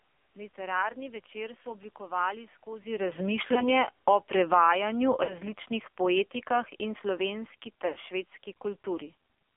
Literarni večer so oblikovali skozi razmišljanje o prevajanju, različnih poetikah in slovenski ter švedski kulturi.